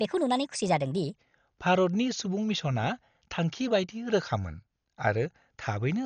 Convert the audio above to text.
बेखौ नुनानै खुसि जादों दि भारतनि सुबुं-मिशनआ थांखि बायदि रोखामोन आरो थाबैनो